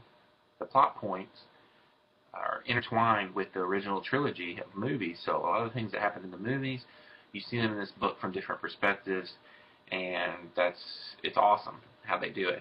the plot points are intertwined with the original trilogy of movies. So a lot of the things that happen in the movies, you see them in this book from different perspectives, and that's it's awesome how they do it.